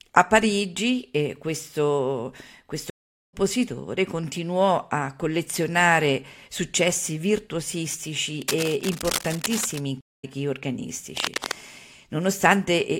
A Parigi eh, questo, questo compositore continuò a collezionare successi virtuosistici e importantissimi incarichi organistici nonostante eh,